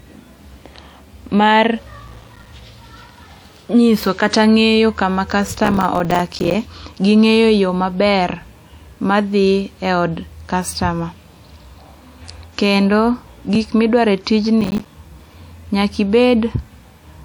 mar nyiso kata ng'eyo kama customer odakie gi ng'eyo yo maber ma dhi e od customer. Kendo gik miduaro e tijni, nyaka ibed